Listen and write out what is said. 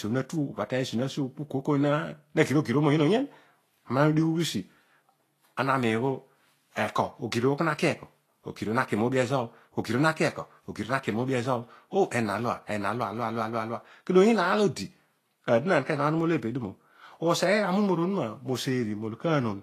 o natu o. po kooy kooy nagir ogir o moyen oyen. Amem ana udigh ughi usi ana miin bho. eko ogir ku naki eko? Ogir o naki moobi ezo o aadonaan kana uru molo obedum useghegha mu mor onuma maseesi molo kaanon